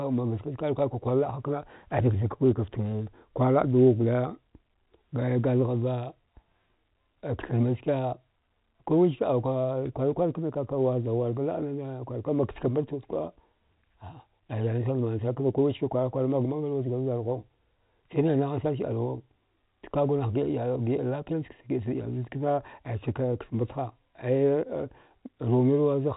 mangaskiya skarwa kakakwar laə hakna aya dagjak wikafte kwarlaə dwa gole wala gathghava ktharmaske kuwiska auka kwarukwarkna kaka wardauwar laənada kwarka makthaka mbarchwud kuəa, a. a nasana mansankna kuwiske kwaragh kwara maguma magwa luwachgura vjarhuwau chanai nahanasancha ilawaw kagurnahcha giəa lafiya njakcha giəa chud iyawa zudkna aya chaka kathmbartha aya rumiruwa